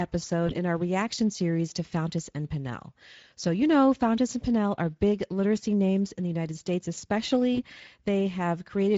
episode in our reaction series to Fountas and Pinnell. So, you know, Fountas and Pinnell are big literacy names in the United States, especially. They have created